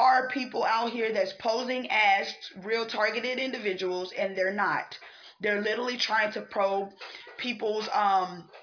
are people out here that's posing as real targeted individuals, and they're not. They're literally trying to probe people's um